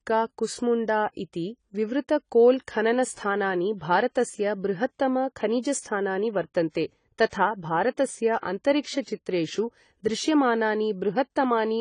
कुस्मुण्डा इति विवृत कोल् खननस्थानानि भारतस्य बृहत्तम खनिजस्थानानि वर्तन्ते तथा भारतस्य अन्तरिक्षचित्रेषु दृश्यमानानि बृहत्तमानि